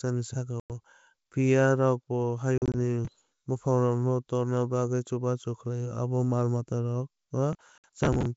sakao. Pia rokbo hayungni buphangrokno torna bagwi chubachu khlaio abo mal matarokno chamung